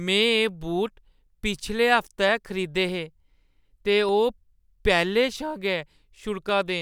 मैं एह् बूट पिछले हफ्तै खरीदे हे ते ओह् पैह्‌लें शा गै छुड़का दे